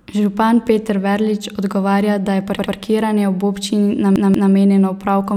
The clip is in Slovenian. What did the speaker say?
Župan Peter Verlič odgovarja, da je parkiranje ob občini namenjeno opravkom